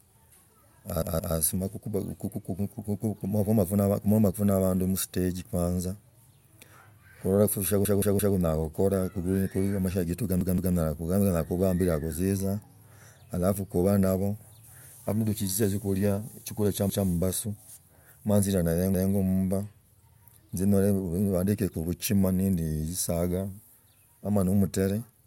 nobuka asubuhi emituga ichi jigoni ndi, jinywe amatzi baasi nomanya tzinyu amatzi baasi nindakamanya emitugu jila jiakanywa amatzi baasi ndilo lwamala nzilana ammumba ndakilana mumba nanyola mukala yakadaka kachai manzi nywa kachai yaka. Ndakanywa kachai basi kunzikalaka na mukele nammbola basi kanzi uno nanzieabundu nazie mumurimi, nzie kutagaku tubwoni abundu rulani namba tuduma baasi mambora mukere baao sasa iba kora noeyako munyumba chikira omanyi omundu omukere kandi mbaka atange ahenzako inyumba, liboma libola ndi obundu eyala na hale kali eme ekolomana abundu ote kuzendi omanyi kubehe ndi omanyiki eldoreti, onyala kuzia kali bungoma onyala